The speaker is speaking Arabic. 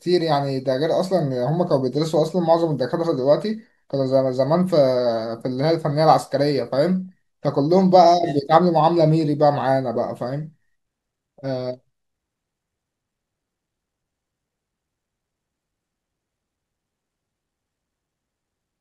كتير يعني ده غير أصلا إن هم كانوا بيدرسوا أصلا معظم الدكاترة دلوقتي كانوا زم- زمان في في اللي هي الفنية العسكرية فاهم فكلهم بقى بيتعاملوا معاملة ميري بقى معانا بقى فاهم آه،